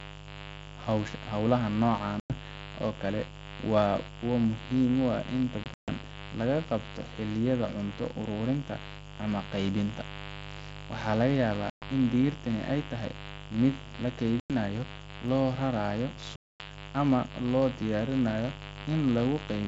Hawlaha noocan oo kale ah waa kuwo muhiim ah oo inta badan laga qabto xilliyada cunto ururinta ama qeybinta. Waxaa laga yaabaa in digirtani ay tahay mid la kaydinayo, loo rarraynayo suuq, ama loo diyaarinayo in lagu